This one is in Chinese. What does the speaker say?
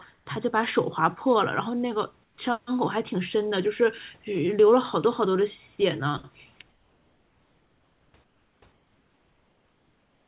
他就把手划破了，然后那个伤口还挺深的，就是呃流了好多好多的血呢。